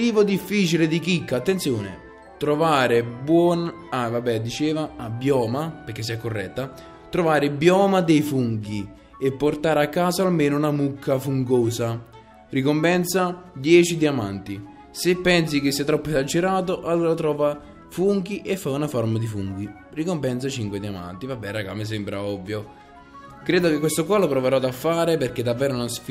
difficile di chicca, attenzione. Trovare buon... Ah, vabbè, diceva... Ah, bioma, perché sia corretta. Trovare bioma dei funghi e portare a casa almeno una mucca fungosa. Ricompensa 10 diamanti. Se pensi che sia troppo esagerato, allora trova funghi e fa una forma di funghi. Ricompensa 5 diamanti. Vabbè, raga, mi sembra ovvio. Credo che questo qua lo proverò da fare perché è davvero una